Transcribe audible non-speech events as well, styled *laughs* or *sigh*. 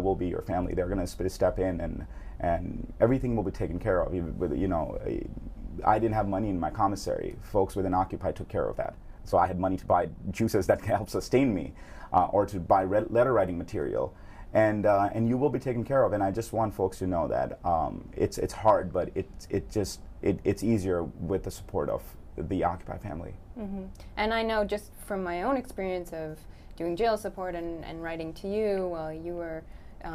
will be your family. They're going to step in and and everything will be taken care of. You know, I didn't have money in my commissary. Folks within Occupy took care of that. So I had money to buy juices that *laughs* help sustain me, uh, or to buy letter writing material, and uh, and you will be taken care of. And I just want folks to know that um, it's it's hard, but it it just it, it's easier with the support of the Occupy family. Mm-hmm. And I know just from my own experience of doing jail support and, and writing to you while you were